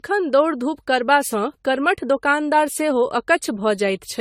दौड़ धूप करबासँ कर्मठ दोकानदार सेहो अकच्छ भऽ जाइत